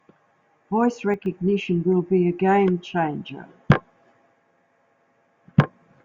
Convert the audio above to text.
Voice recognition will be a game changer.